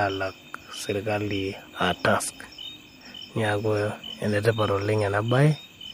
alak sirkali a task neku enetipat oleng ena baye